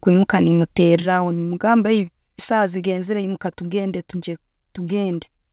bwenkwimuka nemutereraho nemugamba eiwe saaha zigenzere, emuka tugende tugye, tugende.